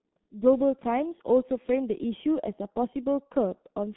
Global Times also framed the issue as a possible curb on